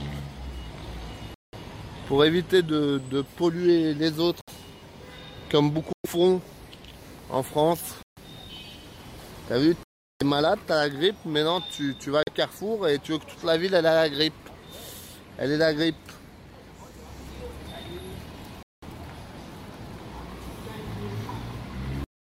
Pour éviter de, polluer les autres, comme beaucoup font en France. T'as vu, t'es malade, t'as la grippe, maintenant tu, vas à Carrefour et tu veux que toute la ville elle a la grippe. Elle est la grippe.